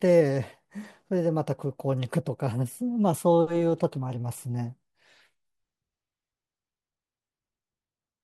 て、それでまた空港に行くとか、まあそういう時もありますね。